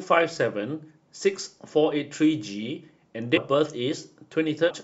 five seven six four eight three G and date of birth is twenty third March